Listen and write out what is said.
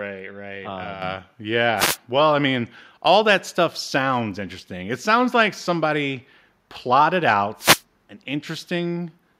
Right, right. Um, uh, yeah. Well, I mean, all that stuff sounds interesting. It sounds like somebody plotted out an interesting